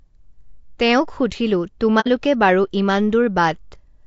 তেওঁক সুধিলোঁ তোমালোকে বাৰু ইমান দূৰ বাট